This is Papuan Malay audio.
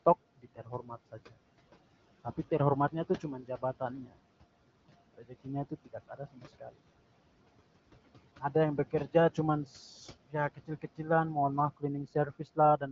di terhormat saja, tapi terhormatnya tu cuma jabatannya, rejekinya tu tidak ada sama sekali. Ada yang bekerja cuma ya kecil-kecilan, mohon maaf cleaning service lah dan